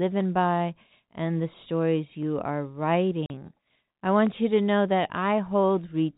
living by and the stories you are writing. I want you to know that I hold